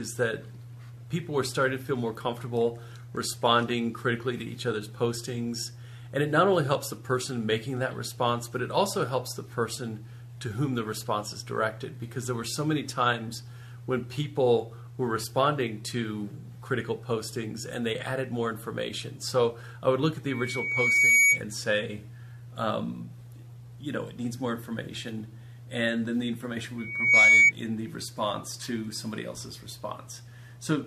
is that people were starting to feel more comfortable responding critically to each other's postings. And it not only helps the person making that response, but it also helps the person to whom the response is directed because there were so many times when people were responding to critical postings and they added more information. So I would look at the original posting and say, um, you know, it needs more information. And then the information would be provided in the response to somebody else's response. So